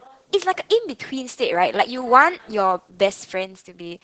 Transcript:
is like a in between stage right like you want your best friend to be